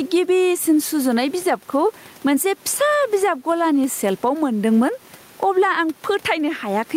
गिबिसिन सुजुनाय बिजाबखौ मोनसे फिसा बिजाब गलानि सेल्फआव मोनदोंमोन अब्ला आं फोथायनो